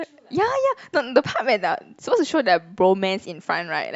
ya ya not the part where the suppose to show that bromance in front right